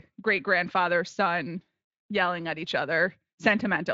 great grandfather son yelling at each other sentimental